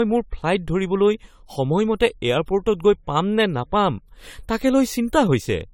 মোৰ ফ্লাইট ধৰিবলৈ সময়মতে এয়াৰপোৰ্টত গৈ পাম নে নাপাম তাকে লৈ চিন্তা হৈছে।